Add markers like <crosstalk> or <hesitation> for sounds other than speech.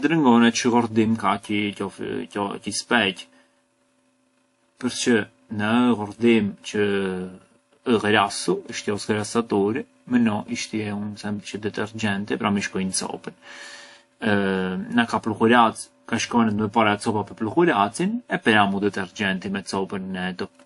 drëngonet çë ghordim ka qi-qo-qi speqë, përçë na ë ghordim çë ë <hesitation> ghrasu i shtie u sgrassaturi, më no i shtie un semplice detergenti e pran i shkonj copën, na ka pluhuracë ka shkonet më para copa pë’ pluhuracin e pra’ u detergenti me copën netu.